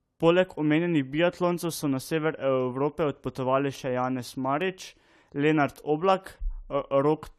Poleg omenjenih biatloncev so na sever Evrope odpotovali še Janez Marič, Lenart Oblak, Rok